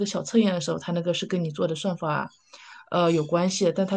个小测验的时候，它那个是跟你做的算法。呃，有关系的，但它